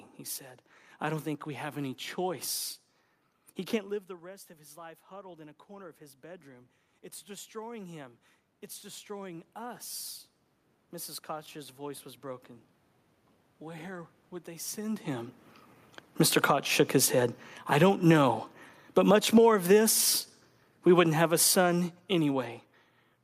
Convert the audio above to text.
he said, I don't think we have any choice. He can't live the rest of his life huddled in a corner of his bedroom. It's destroying him, it's destroying us. Mrs. Koch's voice was broken. Where would they send him? Mr. Koch shook his head. I don't know. But much more of this, we wouldn't have a son anyway. We'd